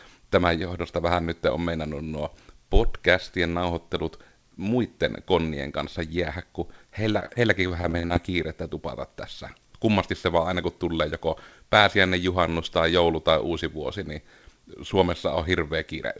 tämän johdosta vähän nyt on meinannut nuo podcastien nauhoittelut muiden konnien kanssa jäähä, kun heillä, heilläkin vähän mennään kiirettä tupata tässä. Kummasti se vaan aina kun tulee joko pääsiäinen juhannus tai joulu tai uusi vuosi, niin Suomessa on hirveä kiire